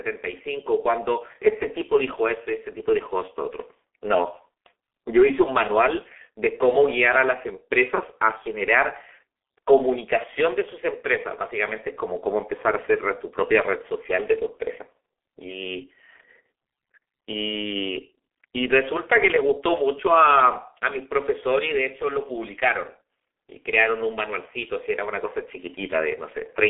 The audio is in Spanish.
cuando este tipo dijo esto y este tipo dijo esto otro. No, yo hice un manual de cómo guiar a las empresas a generar comunicación de sus empresas. Básicamente es como cómo empezar a hacer re- tu propia red social de tu empresa. Y, y resulta que les gustó mucho a, a mis profesores y de hecho lo publicaron. Y crearon un manualcito, si era una cosa chiquitita de, no sé,